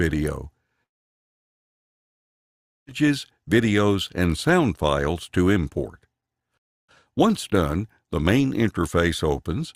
video. images, videos, and sound files to import. Once done, the main interface opens,